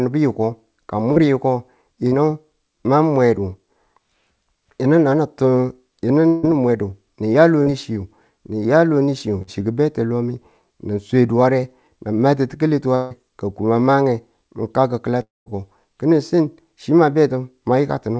nubu yiko ka ng mur yiko yinu ma mwedu yinu nanu mwedu niya lonichiu niya lonichiu chi ki̱ be te loni ni̱n swedu ware ni̱n ma ti ti̱kalitu ware ka kum a mange ka ki̱ ki̱latu loko ki̱ni si, chi ma betu ma yikatunu